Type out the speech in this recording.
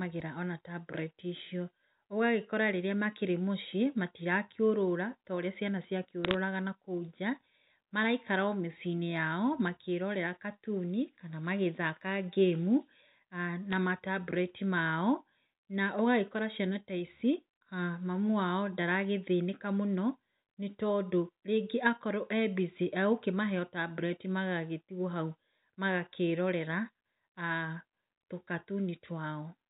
ona tablet icio. Ũgagĩkora rĩrĩa makĩrĩ mũciĩ matirakĩũrũra ta ũrĩa ciana ciakĩũrũraga nakũu nja. Maraikara o mĩciĩ-inĩ yao makĩrorera katuni, kana magĩthaka gamu na matambureti mao, na ũgagĩkora ciana ta ici mamu wao ndaragĩthĩnĩka mũno, nĩ tondũ rĩngĩ akorwo e busy egũkĩmahe o tambureti magagĩtigwo hau makĩrorera, tũkatuni twao.